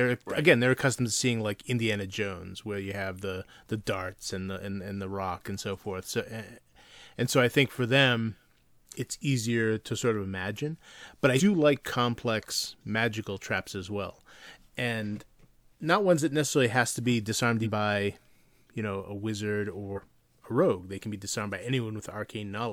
they're right. again they're accustomed to seeing like Indiana Jones, where you have the the darts and the and, and the rock and so forth. So, eh, and so I think for them, it's easier to sort of imagine. But I do like complex magical traps as well, and not ones that necessarily has to be disarmed by, you know, a wizard or a rogue. They can be disarmed by anyone with arcane